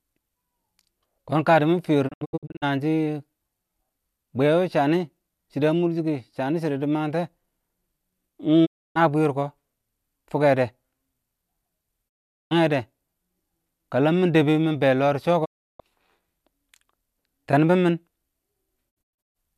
kɔɔn ɪng dɪmɪ fɪrɪm ɪng bʊ nənshɪ, bwɛ wʊ shənɪ shɪdɔ ə mʊrshɪkɛ, shənɪ shɪdɔ dɪ məngtɛ, ɪng bwɪr kɔ, fʊkɛ dɛ, nəngyɛ dɛ, kələm mɪ dɛbɪmɪ bɛ lɔɔ dɪ shɔ tɛn bɪm mɪn